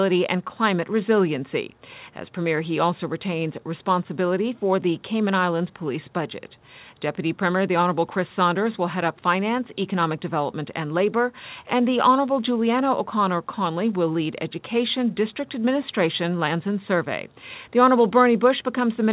and Climate Resiliency. As Premier, he also retains responsibility for the Cayman Islands police budget. Deputy Premier the Honorable Chris Saunders will head up finance, economic development, and labor, and the Honorable Juliana O'Connor Connolly will lead education, district administration, lands, and survey. The Honorable Bernie Bush becomes the